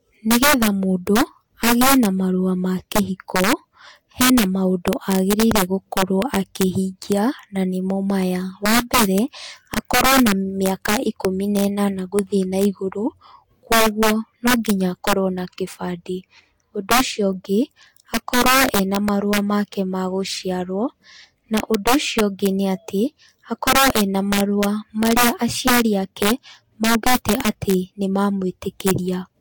Nĩ getha mũndũ agĩe na marũa ma kĩhiko, hena maũndũ agĩrĩire nĩ gũkorwo akĩhingia na nĩmo maya. Wambere, akorwo na mĩaka ikũmi na ĩnana na gũthiĩ na igũrũ, kũoguo no nginya akorwo na gĩbandĩ. Ũndũ ũcio ũngĩ, akorwo ena marũa make ma gũciarwo na ũndũ ũcio ũngĩ nĩ atĩ, akorwo e na marũa ma aciari ake marĩa maugĩte atĩ nĩ mamwĩtĩkĩria